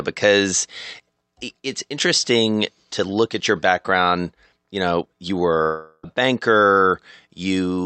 because it's interesting to look at your background. You know, you were banker, you